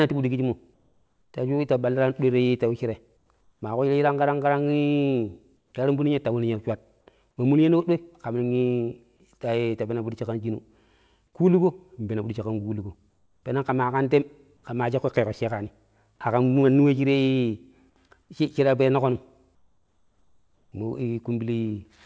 ti fudi kijimo ta ta balliraani doi ta wuccire maa kushira shi tangka tang i-i keeran fudi minya ta wa ninya shwat. Ma mulyanko doi ta peno, fudi shi kan shimu kuuliko npeno fudi shi kan kuuliko. Peneng ke maa kan tem ke maa shekko ke yiiko shekaani akam nong mandi we shirai, shira penukonum. Mo kumbili